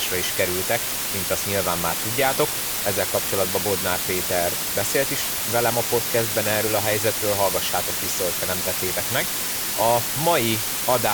is kerültek, mint azt nyilván már tudjátok. Ezzel kapcsolatban Bodnár Péter beszélt is velem a podcastben erről a helyzetről, hallgassátok vissza, hogyha nem tettétek meg. A mai